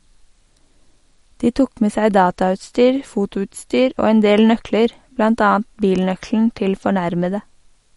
De tok med seg datautstyr, fotoutstyr og en del nøkler, blant annet bilnøkkelen til fornærmede.